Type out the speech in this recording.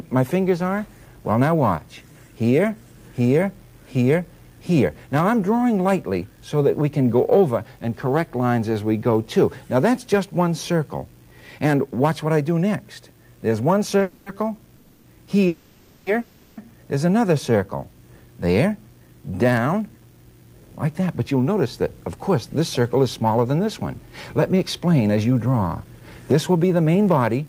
my fingers are? Well, now watch. Here, here, here, here. Now I'm drawing lightly so that we can go over and correct lines as we go too. Now that's just one circle. And watch what I do next. There's one circle, here, there's another circle. There, down, like that. But you'll notice that, of course, this circle is smaller than this one. Let me explain as you draw. This will be the main body.